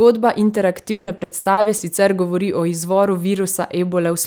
Zgodba interaktivne predstave sicer govori o izvoru virusa ebole v